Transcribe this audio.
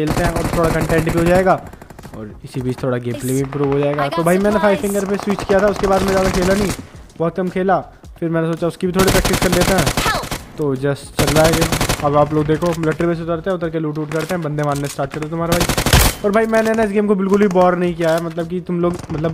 खेलते हैं और थोड़ा कंटेंट भी हो जाएगा और इसी बीच थोड़ा गेम प्ले भी इम्प्रूव हो जाएगा तो भाई मैंने फाइव फिंगर पे स्विच किया था उसके बाद मैं ज़्यादा खेला नहीं बहुत कम खेला फिर मैंने सोचा उसकी भी थोड़ी प्रैक्टिस कर लेते हैं तो जस्ट चल रहा है अब आप लोग देखो में से उतरते हैं उतर के लूट उठ करते हैं बंदे मारने स्टार्ट करते तुम्हारा भाई और भाई मैंने ना इस गेम को बिल्कुल भी बोर नहीं किया है मतलब कि तुम लोग मतलब